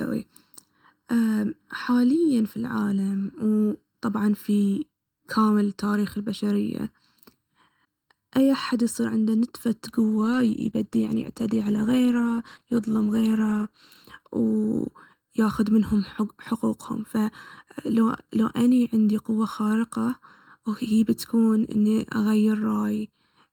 بسوي؟ حالياً في العالم و طبعاً في كامل تاريخ البشرية أي احد يصير عنده نتفة قوة يبدي يعتدي على غيره، يظلم غيره، وياخذ منهم حقوقهم. ف لو- لو أني عندي قوة خارقة هي بتكون إني أغيّر راي،